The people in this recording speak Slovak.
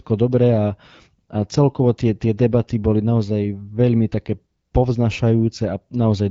dobré a, a celkovo tie, tie debaty boli naozaj veľmi také povznašajúce a naozaj